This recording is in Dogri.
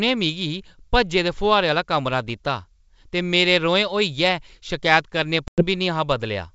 उʼनें मिगी भज्जे दे फुहारे आह्‌ला कमरा दित्ता ते मेरे रोहें होइयै शकैत करने बी निं हा बदलेआ ।